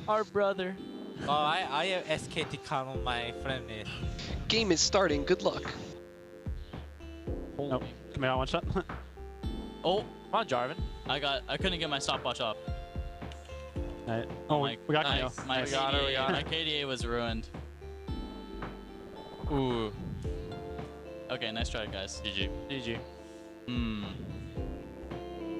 Our brother. oh, I, I have SKT count on my friend list. Game is starting. Good luck. Holy. Nope. Come here, I want shot. oh, come on, Jarvan. I got. I couldn't get my stopwatch off. Oh, my, we got nice. My, KDA, we got we got my KDA was ruined. Ooh. Okay, nice try, guys. GG. GG. Hmm.